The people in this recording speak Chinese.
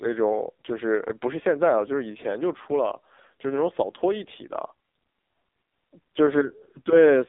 那种，就是呃不是现在啊，就是以前就出了，就是那种扫拖一体的，就是对